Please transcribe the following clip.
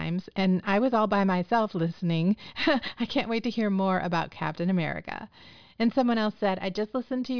times, and I was all by myself listening. I can't wait to hear more about Captain America. And someone else said, I just listened to